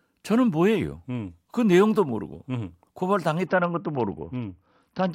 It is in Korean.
저는 뭐예요? 음. 그 내용도 모르고 음. 고발 당했다는 것도 모르고 단지